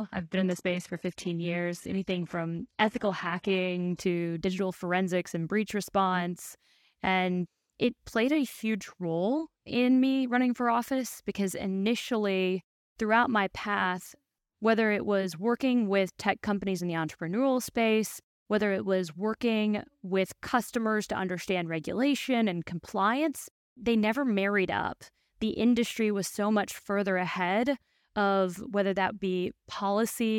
I've been in the space for 15 years, anything from ethical hacking to digital forensics and breach response. And it played a huge role in me running for office because initially, throughout my path, whether it was working with tech companies in the entrepreneurial space, whether it was working with customers to understand regulation and compliance, they never married up. The industry was so much further ahead of whether that be policy